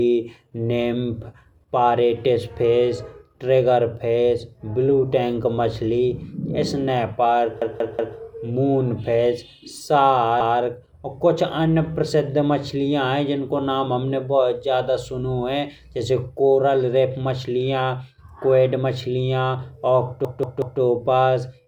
हिम्भ, परेटिस fish, stranger fish, blue tank मछली, स्नैपर। मून फिश, शार्क और कुछ अन्य प्रसिद्ध मछलियाँ हैं जिनको नाम हमने बहुत ज़्यादा सुना है। जैसे कोरल रीफ मछलियाँ, क्विड मछलियाँ, ऑक्टोपस,